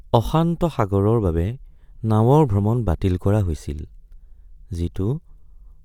অশান্ত সাগৰৰ বাবে নাৱৰ ভ্ৰমণ বাতিল কৰা হৈছিল, যিটো